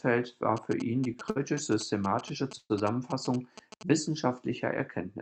war für ihn die kritisch-systematische Zusammenfassung wissenschaftlicher Erkenntnisse.